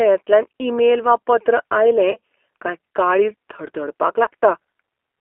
कार्यालयांतल्यान email वा पत्र आयलें कांय काळीज धडधडपाक लागता,